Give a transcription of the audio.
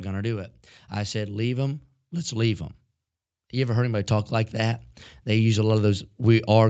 going to do it. I said, leave them. Let's leave them. You ever heard anybody talk like that? They use a lot of those we are going